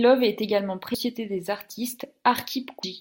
est également président Société des artistes Arkhip Kouïndji.